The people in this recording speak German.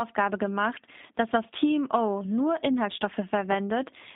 Aufgabe gemacht, dass das Team O nur Inhaltsstoffe verwendet,